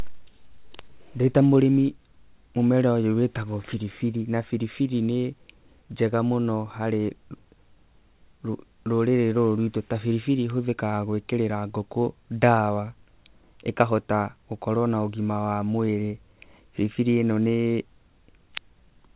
Ndĩ ta mũrĩmi, mũmera ũyũ wetagwa biribiri. Na biribiri nĩ njega mũno harĩ rũrĩrĩ rou rwitũ. Ta biribiri hothekaga gwĩkerera ngũkũ ndawa ĩkahota gũkorwo na ũgima wa mwĩrĩ. Biribiri ĩno nĩ.